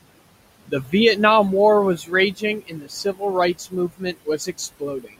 The Vietnam War was raging and the Civil Rights Movement was exploding.